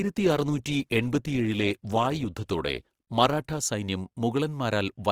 ആയിരത്തിഅറുന്നൂറ്റിഎൺപത്തിഏഴിലെ വായ് യുദ്ധത്തോടെ മറാഠാ സൈന്യം മുഗളന്മാരാൽ